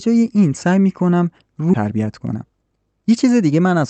جای این سعی میکنم روح تربیت کنم یه چیز دیگه من از